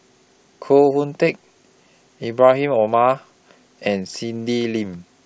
Koh Hoon Teck Ibrahim Omar and Cindy Lim